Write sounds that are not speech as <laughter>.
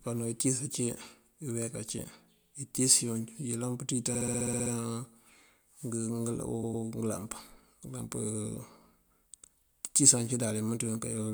itíis ací, iyeek ací. Itíis yun mëyëlan pënţíj ţañ ngëlamp, <hesitation> itíis yun imënţ yun kay mëyëlan